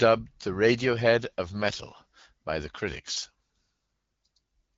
dubbed "the Radiohead of metal" by critics.